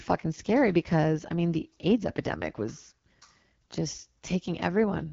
fucking scary because i mean the aids epidemic was just taking everyone